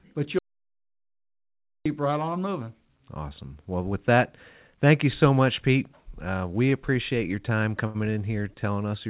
But you keep right on moving. Awesome. Well, with that, thank you so much, Pete. Uh, we appreciate your time coming in here, telling us your